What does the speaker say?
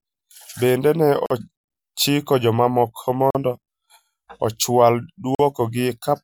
Bende ne ochiko jomamoko mondo ochwalo duoko gi